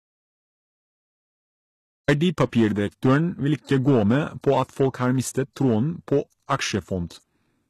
Verdipapirdirektøren vil ikke gå med på at folk har mistet troen på aksjefond.